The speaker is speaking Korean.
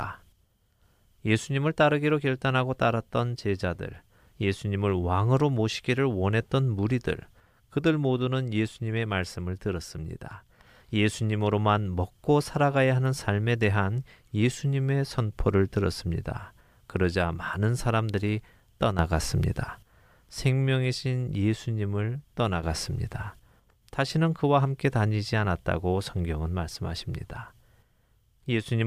예수님을 따르기로 결단하고 따랐던 제자들, 예수님을 왕으로 모시기를 원했던 무리들, 그들 모두는 예수님의 말씀을 들었습니다. 예수님으로만 먹고 살아가야 하는 삶에 대한 예수님의 선포를 들었습니다. 그러자 많은 사람들이 떠나갔습니다. 생명이신 예수님을 떠나갔습니다. 다시는 그와 함께 다니지 않았다고 성경은 말씀하십니다. 예수님을